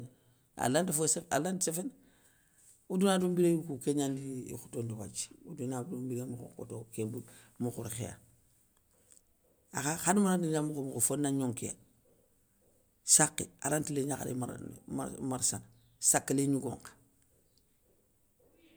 alanti fo séf, alanti séféné, odouna dou mbiréyou kou kégnandi, ikhotondi wathia odounadou mbiré mokho nkhoto ké bog mokhorékhéya. Akha khadama ngagna mokhomokho, fo ana gnonkéya, sakhé aranti lén gnakharé marana. mar marssana sakke lén gnigo kha.